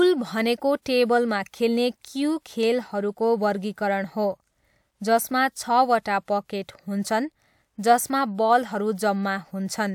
भनेको टेबलमा खेल्ने क्यू खेलहरूको वर्गीकरण हो जसमा छवटा पकेट हुन्छन्, जसमा बलहरू जम्मा हुन्छन्।